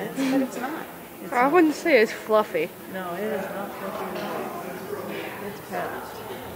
but it's not. It's I wouldn't say it's fluffy. No, it is not fluffy. It's packed.